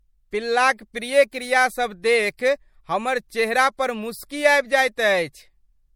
पिल्लाक प्रिय क्रियासभ देखि हमर चेहरा पर मुसुकी आबि जायत अछि।